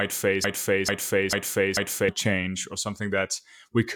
face change or something that we could